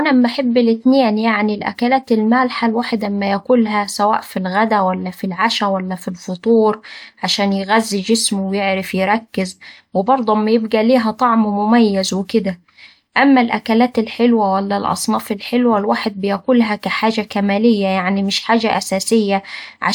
أنا اما أحب الاتنين يعني الأكلات المالحة الواحد أما ياكلها سواء في الغدا ولا في العشا ولا في الفطور عشان يغذي جسمه ويعرف يركز وبرده أما يبقا ليها طعم مميز وكدا. أما الأكلات الحلوة ولا الأصناف الحلوة الواحد بياكلها كحاجة كمالية يعني مش حاجة أساسية